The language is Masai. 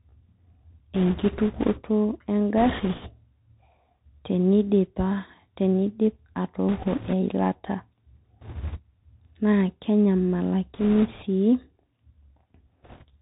enkitukoto egarri, tenidipa tenidip atooko eilata. Na kenyamalakini sii,